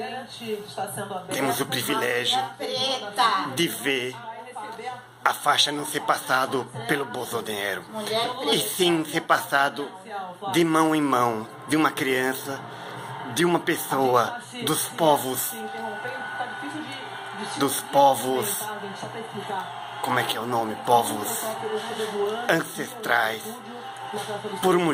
Temos o privilégio de ver a faixa não ser passado pelo Bolsonaro, e sim ser passado de mão em mão de uma criança, de uma pessoa, dos povos, tá dos povos, tá? como é que é o nome? Povos ancestrais, por